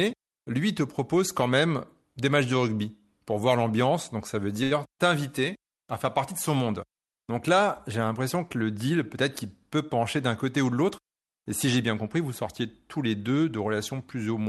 lui te propose quand même des matchs de rugby pour voir l'ambiance, donc ça veut dire t'inviter à faire partie de son monde. Donc là, j'ai l'impression que le deal, peut-être qu'il peut pencher d'un côté ou de l'autre, et si j'ai bien compris, vous sortiez tous les deux de relations plus ou